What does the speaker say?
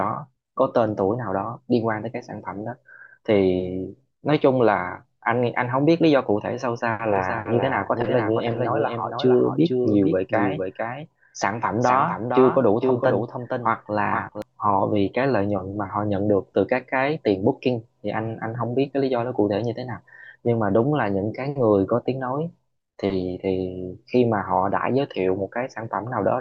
đó có tên tuổi nào đó liên quan tới cái sản phẩm đó thì nói chung là anh anh không biết lý do cụ thể sâu xa là như thế nào có thể là như em nói là họ chưa biết nhiều về cái sản phẩm đó chưa có đủ thông tin hoặc là họ vì cái lợi nhuận mà họ nhận được từ các cái tiền booking thì anh anh không biết cái lý do nó cụ thể như thế nào nhưng mà đúng là những cái người có tiếng nói thì thì khi mà họ đã giới thiệu một cái sản phẩm nào đó